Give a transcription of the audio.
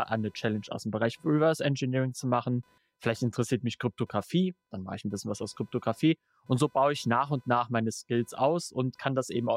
an, eine Challenge aus dem Bereich Reverse Engineering zu machen. Vielleicht interessiert mich Kryptographie, dann mache ich ein bisschen was aus Kryptographie. Und so baue ich nach und nach meine Skills aus und kann das eben auch